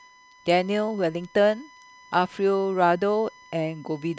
Daniel Wellington Alfio Raldo and